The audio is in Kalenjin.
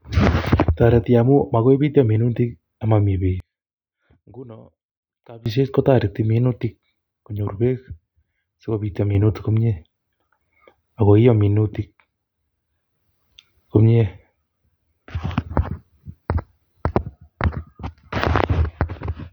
Toreti amun mokoi bityo minutik omomii beek ngunon kobiset kotoreti minutik konyor beek sikopityo minutik komie ak koiyoo minutik komie.